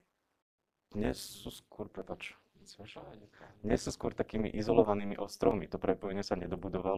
Dnes sú skôr, prepač, tisíc. Vieš? Nie sú skôr takými izolovanými ostrovmi. To prepojenie sa nedobudovalo,